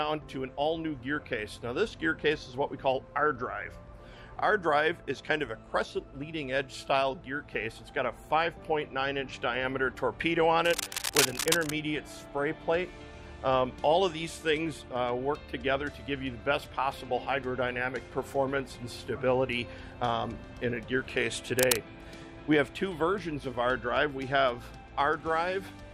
down to an all new gear case. Now this gear case is what we call R-Drive. R-Drive is kind of a crescent leading edge style gear case. It's got a 5.9 inch diameter torpedo on it with an intermediate spray plate. Um, all of these things uh, work together to give you the best possible hydrodynamic performance and stability um, in a gear case today. We have two versions of R-Drive. We have R-Drive